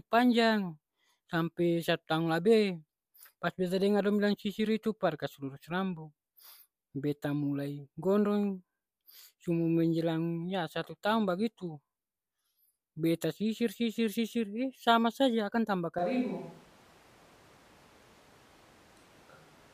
panjang. Sampe satu taong labe. Pas beta dengar dong bilang sisir itu par kas lurus rambu, beta mulai gondrong su mo menjelang ya satu taong bagitu, beta sisir sisir sisir, eh sama saja akang tamba karibo.